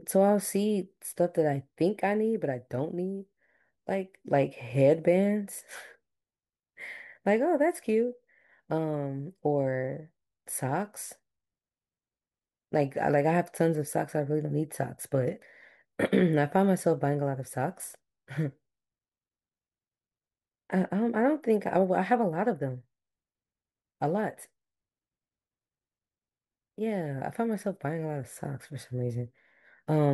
so I'll see stuff that I think I need, but I don't need, like like headbands. Like, oh, that's cute. Um, or socks. Like I like I have tons of socks. I really don't need socks, but I find myself buying a lot of socks. I I don't, I don't think I, well, I have a lot of them. A lot. Yeah, I find myself buying a lot of socks for some reason.